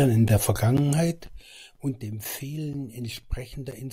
in der Vergangenheit und dem Fehlen entsprechender